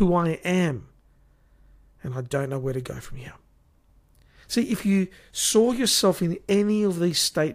who I am and I don't know where to go from here. See, if you saw yourself in any of these statements,